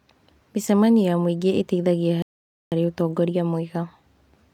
Mĩcemanio ya mũingĩ ĩteithagia harĩ ũtongoria mwega.